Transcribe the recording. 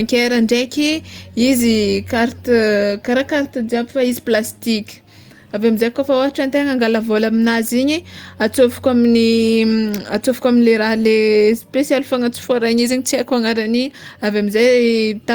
bancaire ndraiky, izy carte kara carte jiaby fa izy plastiky; aveo amizay kôfa ôhatra antegna angala vôla aminazy igny atsôfoko amin'ny atsôfoko amle raha le spesialy fagnatsoforana izy igny tsy aiko agnarany aveo amizay